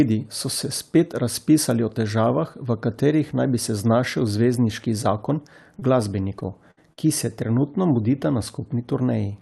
so se spet razpisali o težavah, v katerih naj bi se znašel zvezdniški zakon glasbenikov, ki se trenutno mudita na skupni turneji.